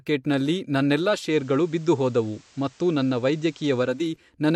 market ನಲ್ಲಿ ನನ್ನೆಲ್ಲಾ share ಗಳು ಬಿದ್ದು ಹೋದವು ಮತ್ತು ನನ್ನ ವೈದ್ಯಕೀಯ ವರದಿ